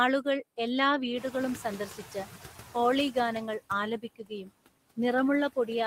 ആളുകൾ എല്ലാ വീടുകളും സന്ദർശിച്ച് ഹോളി ഗാനങ്ങൾ ആലപിക്കുകയും നിറമുള്ള പൊടിയായ